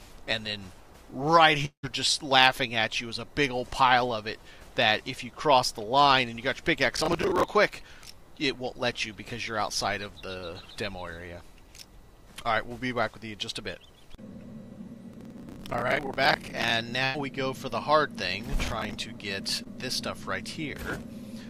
and then right here just laughing at you is a big old pile of it that if you cross the line and you got your pickaxe, I'm going to do it real quick, it won't let you because you're outside of the demo area. Alright, we'll be back with you in just a bit. Alright, we're back, and now we go for the hard thing, trying to get this stuff right here.